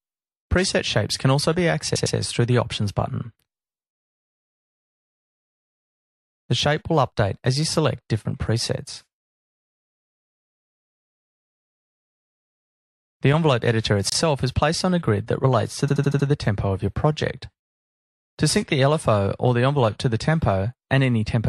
Preset shapes can also be accessed through the Options button. The shape will update as you select different presets. The envelope editor itself is placed on a grid that relates to the tempo of your project. To sync the LFO or the envelope to the tempo and any tempo